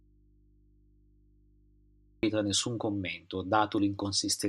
merita nessun commento, dato l'inconsistenza